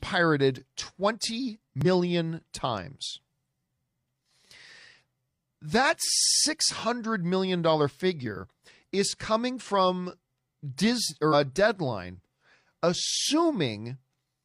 pirated 20 million times that $600 million figure is coming from Dis or uh, Deadline, assuming